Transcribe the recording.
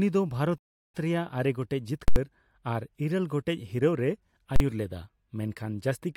ᱫᱚ ᱵᱷᱟᱨᱚᱛ ᱨᱮᱭᱟᱜ ᱟᱨᱮᱜᱚᱴᱮᱪ ᱡᱤᱛᱠᱟᱹᱨ ᱟᱨ ᱤᱨᱟᱹᱞ ᱜᱚᱴᱮᱪ ᱦᱤᱨᱟᱹᱣ ᱨᱮᱭ ᱟᱹᱭᱩᱨᱞᱮᱫᱟ, ᱢᱮᱱᱠᱷᱟᱱ ᱡᱟᱹᱥᱛᱤᱠᱟᱭ